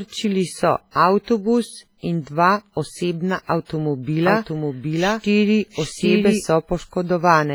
Trčili so avtobus in dva osebna avtomobila, štiri osebe so poškodovane.